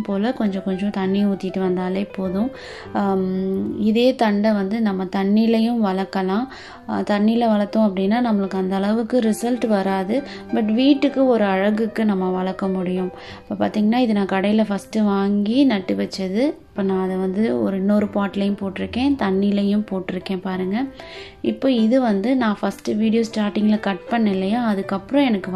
போல் கொஞ்சம் கொஞ்சம் தண்ணி ஊற்றிட்டு வந்தாலே போதும் இதே தண்டை வந்து நம்ம தண்ணியிலையும் வளர்க்கலாம் தண்ணியில் வளர்த்தோம் அப்படின்னா நம்மளுக்கு அந்த அளவுக்கு ரிசல்ட் வராது பட் வீட்டுக்கு ஒரு அழகுக்கு நம்ம வளர்க்க முடியும் இப்போ பார்த்திங்கன்னா இது நான் கடையில் ஃபஸ்ட்டு வாங்கி நட்டு வச்சது இப்போ நான் அதை வந்து ஒரு இன்னொரு பாட்லேயும் போட்டிருக்கேன் தண்ணிலையும் போட்டிருக்கேன் பாருங்கள் இப்போ இது வந்து நான் ஃபஸ்ட்டு வீடியோ ஸ்டார்டிங்கில் கட் பண்ண இல்லையா அதுக்கப்புறம் எனக்கு